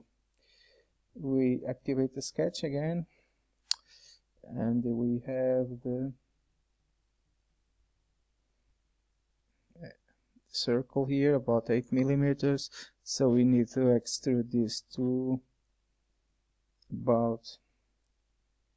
we activate the sketch again and we have the circle here, about 8 millimeters. So we need to extrude this to about